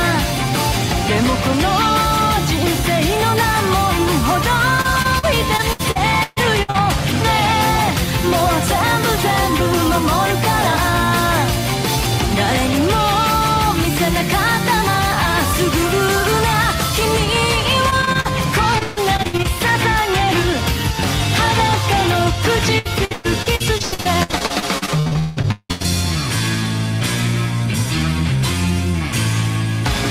でもこの that